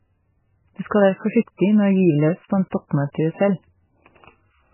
- Du skal være forsiktig med å gyve løs på en stokkmaurtue selv.